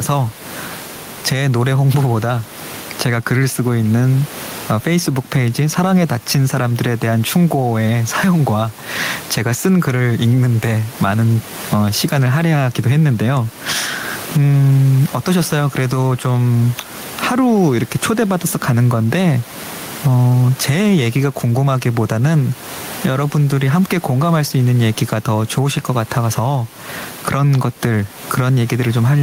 제 노래 홍보보다 제가 글을 쓰고 있는 어, 페이스북 페이지 사랑에 다친 사람들에 대한 충고의 사연과 제가 쓴 글을 읽는데 많은 어, 시간을 할애하기도 했는데요. 음, 어떠셨어요? 그래도 좀 하루 이렇게 초대받아서 가는 건데, 어, 제 얘기가 궁금하기보다는 여러분들이 함께 공감할 수 있는 얘기가 더 좋으실 것 같아서 그런 것들, 그런 얘기들을 좀